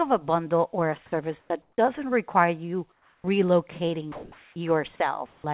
of a bundle or a service that doesn't require you relocating yourself.